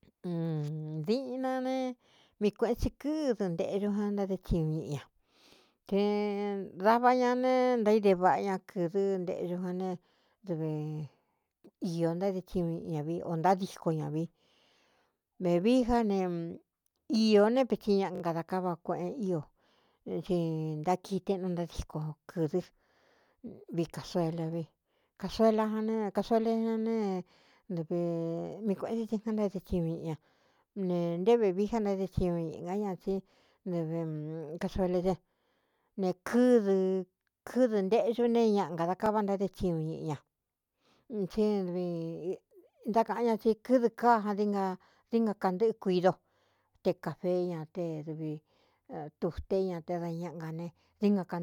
Diꞌna ne mii kuēꞌen tsi kɨ́dɨ nteꞌxu jan ntáde chiñu ñiꞌi ña te dava ña ne ntaíde vaꞌa ña kɨ̄dɨ́ nteꞌxu jan ne dɨvi iō ntáde chiñu ñiꞌi ña vi o ntádíko ñā vi vevií já ne īō né vetsi ñaꞌnga da kává kueꞌen ío tsi ntákii té nú ntádiko kɨdɨ́ vi kasoela vi kasoela kasoele ña ne vimi kuēꞌen tsin tsi ká ntáde chiñu ñiꞌi ña ne nté vevií á ntáde chiñu ñꞌ ná ña tsí ɨvi kasoelé ne kɨdɨ kɨdɨ nteꞌxu ne é ñaꞌnga da kává ntádé chiñu ñiꞌi ña tsí vi ntákāꞌan ña tsi kɨdɨ káa ja dií na di ngakantɨ́ꞌɨ kuido te kāfeé ña te dɨvi tuté ña te da ñáꞌaga ne dií ngakantɨꞌɨ